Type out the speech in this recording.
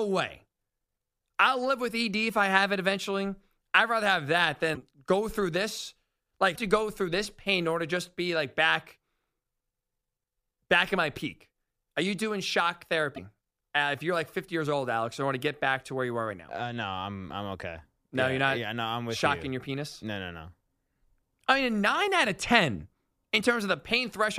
way. I'll live with ED if I have it eventually. I'd rather have that than go through this, like to go through this pain in order to just be like back, back in my peak. Are you doing shock therapy? uh, if you're like 50 years old, Alex, I want to get back to where you are right now. Uh, no, I'm I'm okay. No, yeah, you're not. Yeah, no, I'm with shocking you. your penis. No, no, no. I mean, a nine out of ten in terms of the pain threshold.